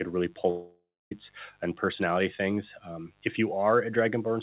could really pull traits and personality things. Um, if you are a dragonborn